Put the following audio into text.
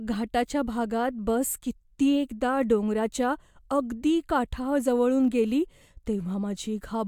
घाटाच्या भागात बस कित्येकदा डोंगराच्या अगदी काठाजवळून गेली तेव्हा माझी